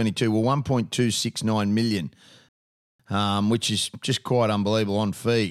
were 1.269 million, um, which is just quite unbelievable on feed.